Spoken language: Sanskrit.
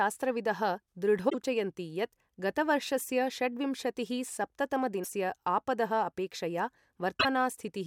शास्त्रविदः, दृढोक्त्या सूचयन्ति यत् गतवर्षस्य षड्विंशतिःसप्त तमदिनस्य आपदः अपेक्षया वर्तमाना स्थितिः